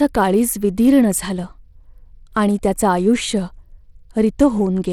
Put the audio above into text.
काळीज विदीर्ण झालं आणि त्याचं आयुष्य रितं होऊन